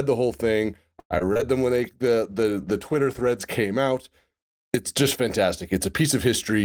the whole thing. I read them when they the the the Twitter threads came out. It's just fantastic. It's a piece of history.